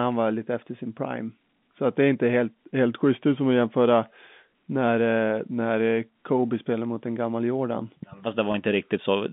han var lite efter sin prime. Så att det är inte helt, helt schysst. Det är som att jämföra när, eh, när eh, Kobe spelade mot en gammal Jordan. Fast det var inte riktigt så.